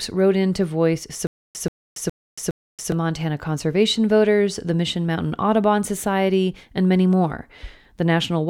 wrote in to voice support. Montana Conservation Voters, the Mission Mountain Audubon Society, and many more. The National